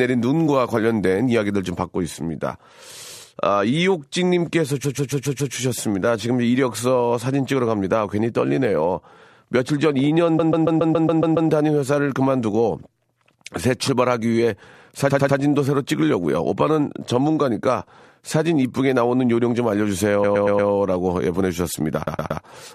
내린 눈과 관련된 이야기들 좀 받고 있습니다. 아, 이옥진님께서 주셨습니다. 지금 이력서 사진 찍으러 갑니다. 괜히 떨리네요. 며칠 전 2년 다닌 회사를 그만두고 새 출발하기 위해 사진도 새로 찍으려고요. 오빠는 전문가니까 사진 이쁘게 나오는 요령 좀 알려주세요라고 예, 보내주셨습니다.